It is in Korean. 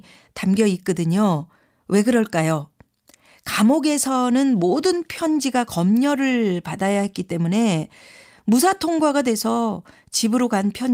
담겨 있거든요. 왜 그럴까요? 감옥에서는 모든 편지가 검열을 받아야 했기 때문에 무사 통과가 돼서 집으로 간 편지도